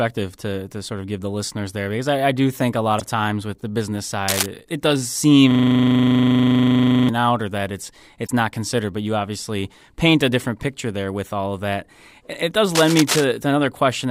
perspective to to sort of give the listeners there because I, I, do think a lot of times with the business side, it does seem out or that it's it's not considered. But you obviously paint a different picture there with all of that. It does lend me to, to another question